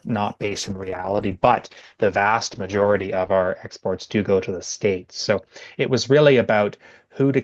not based in reality. But the vast majority of our exports do go to the States. So it was really about who do